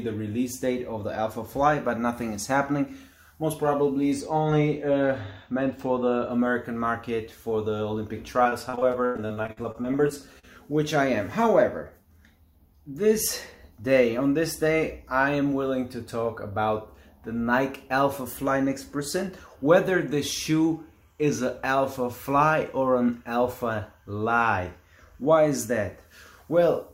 the release date of the Alphafly but nothing is happening. Most probably it's only uh, meant for the American market, for the Olympic trials however and the nightclub members, which I am. However, this day, on this day I am willing to talk about the Nike Alphafly Next Percent, whether the shoe is an Alphafly or an Alpha Lie. Why is that? Well,